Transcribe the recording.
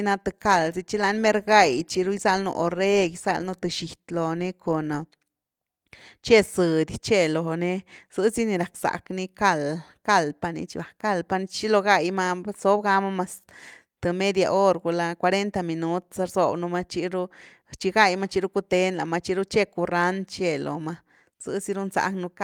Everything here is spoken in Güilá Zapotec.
na th cald zy, tchi lany mer gai chiru gisald nu oreg, gizald nú th xity loni kun tche zëdy, tche loo ni zëzy ni rack zack ni cald – cald pa ni chi va, cald pa ni, tchi chilo gai ma, rzob gama mas th media hor gula cuarenta minut za rzob nú ma tchiru tchi gai ma chiru cuathenu lama tchiru tche curand tche loo ma, zëzy run zack nú